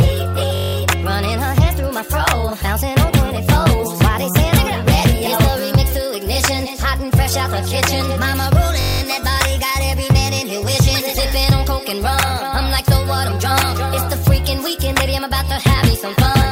that. Running her hands through my fro, bouncing on 24s. Why they say look at ready, It's the remix to ignition, hot and fresh out the kitchen. Mama